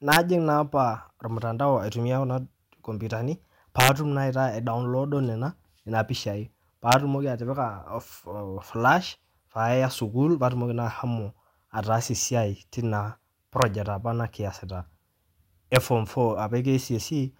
najing' naa apa olmutandao aitumiya kuna nkopitani paatum nai aitaa aidownloodo nena pishai paatumoki atipika ilfilaash paaya sukuul paatumoki naa ashomo ataasie siai teina project apa nikiasita e form four apa e KCSE